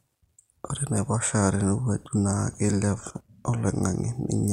ore inaipoosha teneirowuaju naa keilep oloingange neinyala